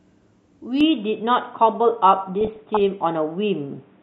we did not cobble up this team on a whim